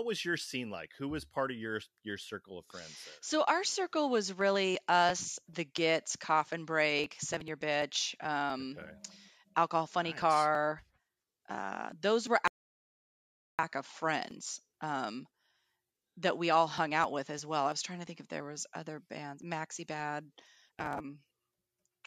was your scene like who was part of your your circle of friends there? so our circle was really us the gits coffin break seven year bitch um okay. alcohol funny nice. car uh those were pack of friends um that we all hung out with as well i was trying to think if there was other bands maxi bad um